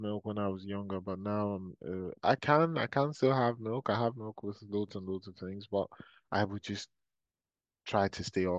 milk when I was younger, but now I'm, uh, I can, I can still have milk. I have milk with loads and loads of things, but I would just try to stay